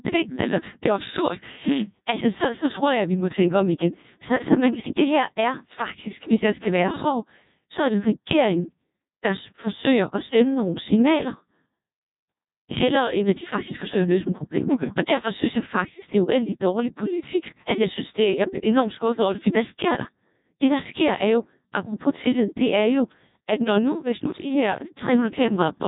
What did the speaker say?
Ikke? Mm. Altså, det er jo absurd. Mm. Altså, så, så tror jeg, at vi må tænke om igen. Så, så man kan sige, at det her er faktisk, hvis jeg skal være hård, så er det en regering, der forsøger at sende nogle signaler, hellere end at de faktisk forsøger at løse nogle problemer. Okay. Og derfor synes jeg faktisk, det er uendelig dårlig politik. Altså, jeg synes, det, jeg bliver enormt skuffet over det, fordi hvad sker der? Det, der sker, er jo, apropos tillid, det er jo, at når nu, hvis nu de her 300 kameraer og,